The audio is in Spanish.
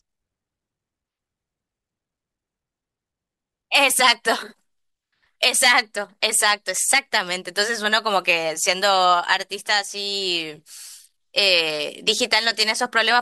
Exacto, Exacto, exacto, exactamente. Entonces uno como que siendo artista así eh, digital no tiene esos problemas